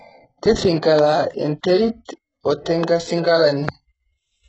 tisingila enterit otenkasingilani